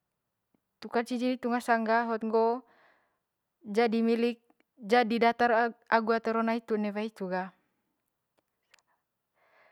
tukar cincin hitu ngasngn ga hot ngo'o jadi milik jadi ata rona hitu agu inewai hitu ga